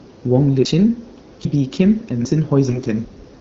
Wong Lip Chin Kee Bee Khim and Vincent Hoisington